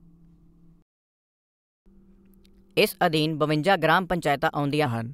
ਇਸ ਅਧੀਨ ਬਵੰਜਾ ਗ੍ਰਾਮ ਪੰਚਾਇਤਾਂ ਆਉਂਦੀਆਂ ਹਨ।